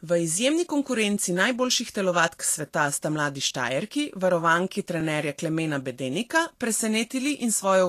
V izjemni konkurenci najboljših telovadk sveta sta mladi Štajerki, varovanki trenerja Klemena Bedenika, presenetili in svojo